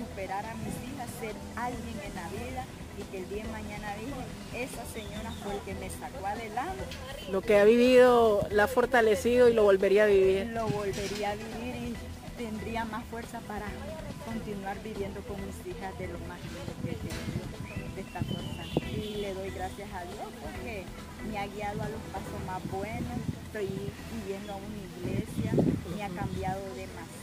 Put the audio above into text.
superar a mis hijas, ser alguien en la vida y que el día de mañana dije, esa señora fue que me sacó adelante. Lo que ha vivido la ha fortalecido y lo volvería a vivir. Lo volvería a vivir y tendría más fuerza para continuar viviendo con mis hijas de los más que de esta cosa. Y le doy gracias a Dios porque me ha guiado a los pasos más buenos. Estoy viviendo a una iglesia, me ha cambiado demasiado